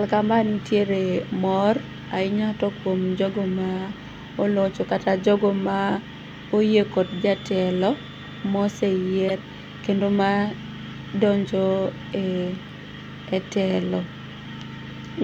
kama nitiere mor ainya to kuom jogo maolocho kata jogo maoyie kod jatelo moseyier kendo madonjo e telo.